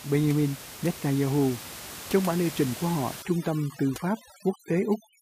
Benjamin Netanyahu. Trong bản đệ trình của họ, Trung tâm Tư pháp Quốc tế Úc